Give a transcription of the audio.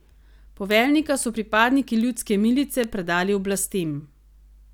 Poveljnika so pripadniki ljudske milice predali oblastem.